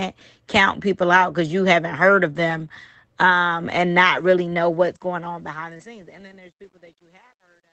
count people out because you haven't heard of them um, and not really know what's going on behind the scenes. And then there's people that you have heard of